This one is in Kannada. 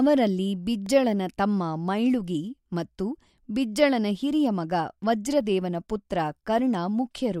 ಅವರಲ್ಲಿ ಬಿಜ್ಜಳನ ತಮ್ಮ ಮೈಳುಗಿ ಮತ್ತು ಬಿಜ್ಜಳನ ಹಿರಿಯ ಮಗ ವಜ್ರದೇವನ ಪುತ್ರ ಕರ್ಣ ಮುಖ್ಯರು.